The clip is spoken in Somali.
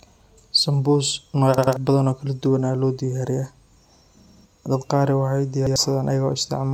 Sambuus magacayacya bathan oo kaladuduwan Aya lodiyariyah dadaka qaar waxay diyarsadah ayago